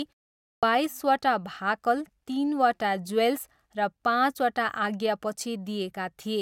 बाइसवटा भाकल तिनवटा ज्वेल्स र पाँचवटा आज्ञापछि दिएका थिए।